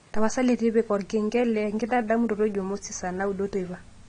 tapasali tipika orkengele e nkitadamunoto jumamosi saa naudo teipa